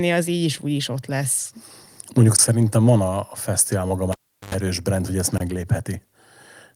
az így is úgy is ott lesz mondjuk szerintem van a fesztivál maga már erős brand, hogy ezt meglépheti.